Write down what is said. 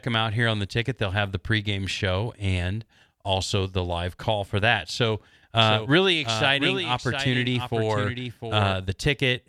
them out here on the ticket. They'll have the pregame show and also the live call for that. So uh, really exciting opportunity for uh, the ticket